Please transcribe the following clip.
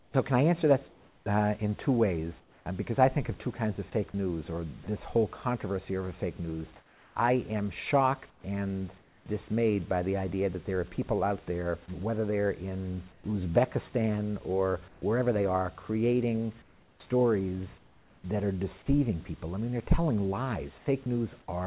So can I answer that uh, in two ways, because I think of two kinds of fake news or this whole controversy over fake news. I am shocked and dismayed by the idea that there are people out there, whether they're in Uzbekistan or wherever they are, creating stories that are deceiving people. I mean, they're telling lies. Fake news are,